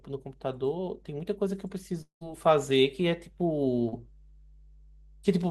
no computador, tem muita coisa que eu preciso fazer que é tipo, que tipo